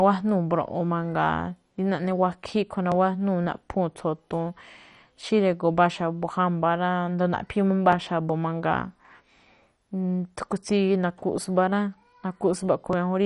nagájnúu̱ mbroꞌon mangaa, rí naꞌne wakhíí a̱ꞌkhue̱n nagájnúu̱ naꞌphuu̱n tso̱toon. Xí ngrigo̱o̱ mbáa xa̱bo̱ ná jamba̱a̱ rá, asndo naꞌphii̱ máꞌ mbáa xa̱bo̱ mangaa. xu̱kú tsí nakuꞌsmbaꞌ rá, nakuꞌsmbaꞌ a̱ꞌkhue̱n ñajuun